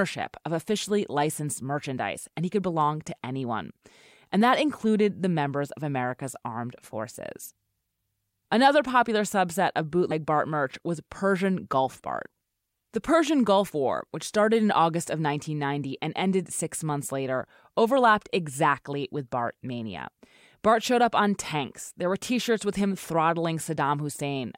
ownership, of officially licensed merchandise, and he could belong to anyone. And that included the members of America's armed forces. Another popular subset of bootleg Bart merch was Persian Gulf Bart. The Persian Gulf War, which started in August of 1990 and ended six months later, overlapped exactly with Bart Mania. Bart showed up on tanks. There were t shirts with him throttling Saddam Hussein,